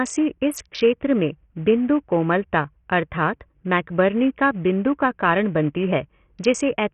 खाँसी इस क्षेत्र में बिंदु कोमलता अर्थात मैकबर्नी का बिंदु का कारण बनती है, जिसे